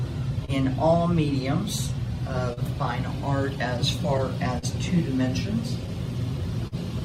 in all mediums of uh, fine art as far as two dimensions.